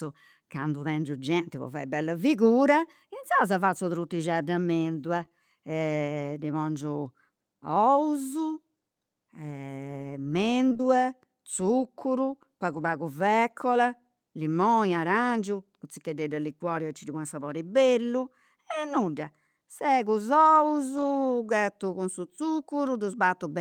candu tengiu genti po fai bella figura, insaras fatzu una trutixedda 'e mendula, ddi 'pongiu ous, mendula, tzuccuru pagu pagu fecola, limoni arangiu, u' tzichededd'e licuori aici ponit sabori bellu, e nudda, segu is ous, ghetu cun su tzuccuru, ddu sbattu